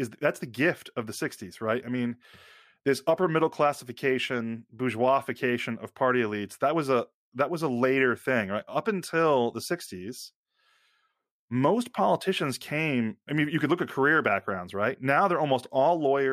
is that's the gift of the 60s, right? I mean, this upper middle classification, bourgeoisification of party elites, that was a, that was a later thing, right? Up until the 60s, most politicians came i mean you could look at career backgrounds right now they're almost all lawyers